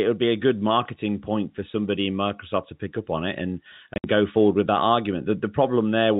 it, would be a good marketing point for somebody in Microsoft to pick up on it and and go forward with that argument. The, the problem there